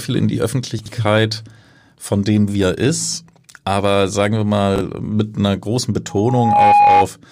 viel in die Öffentlichkeit von dem, wie er ist, aber sagen wir mal mit einer großen Betonung auch auf